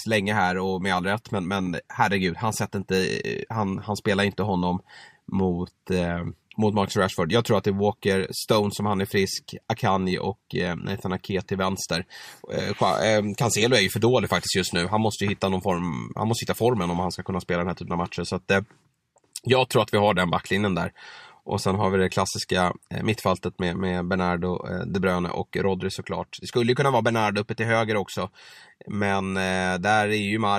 länge här och med all rätt, men, men herregud, han, sätter inte, han, han spelar inte honom mot, eh, mot Marcus Rashford. Jag tror att det är Walker, Stone som han är frisk, Akanji och eh, Nathan Ake till vänster. Eh, eh Cancelo är ju för dålig faktiskt just nu. Han måste hitta någon form, han måste hitta formen om han ska kunna spela den här typen av matcher. Så att, eh, jag tror att vi har den backlinjen där. Och sen har vi det klassiska eh, mittfältet med, med Bernardo, eh, De Bruyne och Rodri såklart. Det skulle kunna vara Bernardo uppe till höger också. Men eh, där är ju Mares